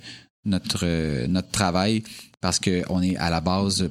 notre, euh, notre travail parce qu'on est à la base pas